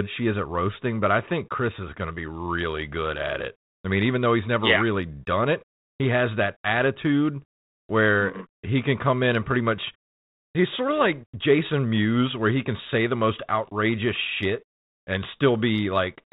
she is at roasting, but I think Chris is going to be really good at it. I mean, even though he's never yeah. really done it, he has that attitude where mm-hmm. he can come in and pretty much he's sort of like Jason Mewes, where he can say the most outrageous shit and still be like